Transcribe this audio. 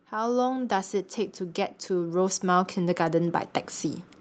How Long Does IT Take to get to Rosemount Kindergarten By Taxi